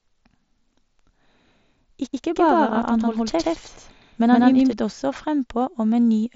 Ikke bare at han holdt kjeft, men han ymtet også frempå om en ny